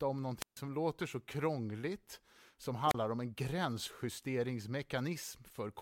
om någonting som låter så krångligt, som handlar om en gränsjusteringsmekanism för